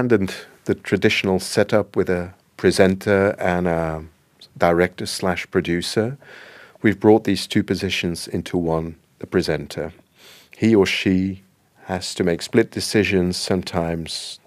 abandoned the traditional setup with a presenter and a director slash producer. We've brought these two positions into one, the presenter. He or she has to make split decisions sometimes.